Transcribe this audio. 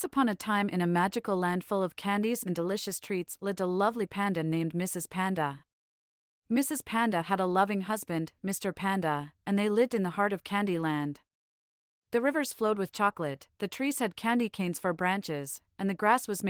upon a time, in a magical land full of candies and delicious treats, lived a lovely panda named Mrs. Panda. Mrs. Panda had a loving husband, Mr. Panda, and they lived in the heart of Candyland. The rivers flowed with chocolate, the trees had candy canes for branches, and the grass was